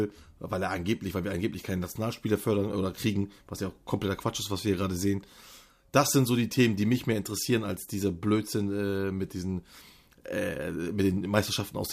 weil er angeblich, weil wir angeblich keinen Nationalspieler fördern oder kriegen, was ja auch kompletter Quatsch ist, was wir hier gerade sehen. Das sind so die Themen, die mich mehr interessieren als dieser Blödsinn äh, mit diesen äh, mit den Meisterschaften aus